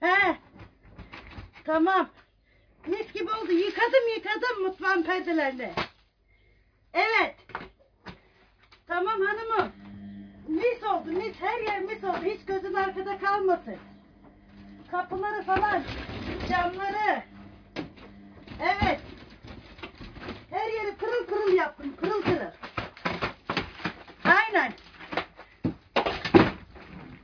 He. Tamam. Mis gibi oldu. Yıkadım yıkadım mutfağın perdelerini. Evet. Tamam hanımım. Mis her yer mis oldu. Hiç gözün arkada kalmasın. Kapıları falan, camları